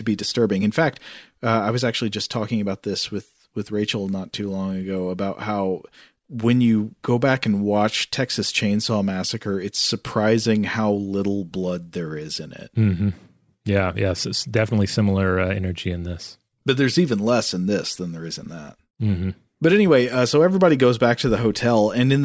be disturbing. In fact, uh, I was actually just talking about this with with Rachel not too long ago about how when you go back and watch Texas Chainsaw Massacre, it's surprising how little blood there is in it. Mm-hmm. Yeah, yes, yeah, so it's definitely similar uh, energy in this. But there's even less in this than there is in that. Mm-hmm. But anyway, uh, so everybody goes back to the hotel, and in